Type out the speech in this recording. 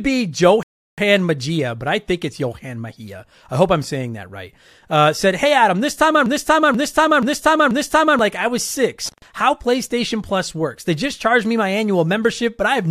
be Johan Magia, but I think it's Johan Mejia. I hope I'm saying that right uh, said, Hey, Adam, this time I'm like I was six, how PlayStation Plus works? They just charged me my annual membership, but I have